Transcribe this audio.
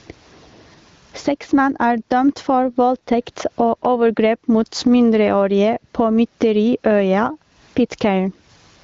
Seks menn er dømt for voldtekt og overgrep mot mindreårige på mytteri-øya Pitcairn.